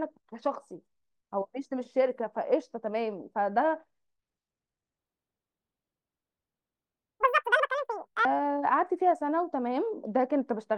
انا كشخصي او بيشتم الشركه فقشطه تمام فده بالظبط ده اللي بتكلم فيه آه، قعدت فيها سنه وتمام ده كنت بشتغلها